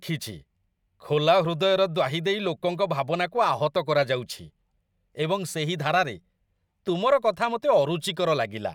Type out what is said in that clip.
ଦେଖିଛି, ଖୋଲା ହୃଦୟର ଦ୍ୱାହି ଦେଇ ଲୋକଙ୍କ ଭାବନାକୁ ଆହତ କରାଯାଉଛି, ଏବଂ ସେହି ଧାରାରେ, ତୁମର କଥା ମୋତେ ଅରୁଚିକର ଲାଗିଲା।